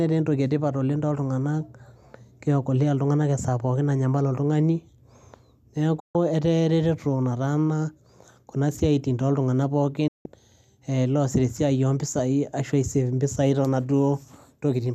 netaa entoki etipat oleng toltung'anak kiokolea iltung'anak esaa pookin nanyamal oltung'ani neku etaa ereteto nataana kuna siaitin toltung'anak pookin e loosita esiai ompisai ashu ae save impisai tonaduo tokiting